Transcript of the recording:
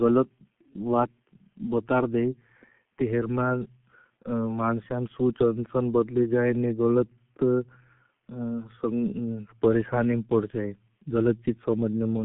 गलत वात बतार दे। ते हेर मा मानस्यान सूच अंसन बदले जाए, ने गलत परिशानें पड़ जाए। गलत चीज समझन मन